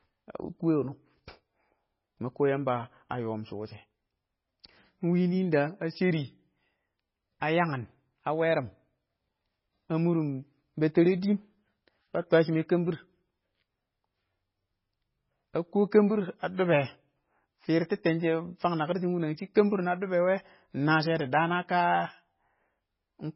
a wɪ kuwɛ wʊnʊ, ɪng ma kɔɔ yambə a yom sho wushe ɪng wɪɪn nɪn də ə sharɪ ə yangin, ə warim, a murɪn betere dɪn ba twashime kenbir ə kɔɔ kɛmbɪr a dubbe, firkin teeshe wɔɔ, fəng nəkɪr wine shɪ kɛmbɪr wuni a dubbe wɛ ing na shɛ dɪ daan na ka, ɪng